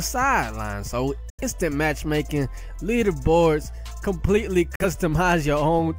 sideline. So instant matchmaking, leaderboards, completely customize your own